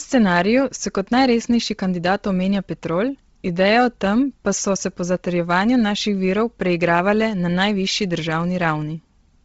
scenariju se kot najresnejši kandidat omenja Petrol, ideje o tem pa so se po zatrjevanju naših virov preigravale na najvišji državni ravni.